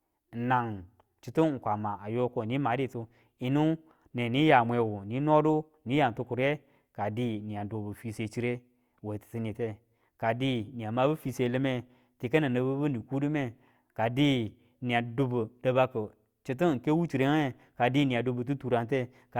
nang chitu kwama yo ko ni maditu, yinu nemi ya mweu ni nodu ni yan tukuriye, kadi niyan dobu fiswe chire we titimite. Kadi niyan mabu fiswe limeti kini nibu bibu ni kudinme ka di niya dubi dabaku chitu ng ke wu chirenge, ka di niyan dubu titurante ka